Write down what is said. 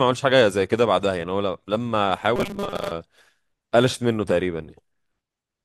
ما عملش حاجه زي كده بعدها يعني هو ل- لما حاول ما قلشت منه تقريبا يعني